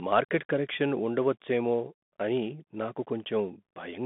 market correction ఉండవచ్చేమో అని నాకు కొంచెం భయంగా